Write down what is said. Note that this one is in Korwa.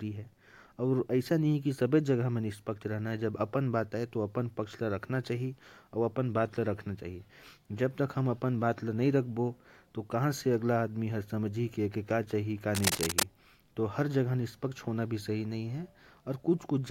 बात भी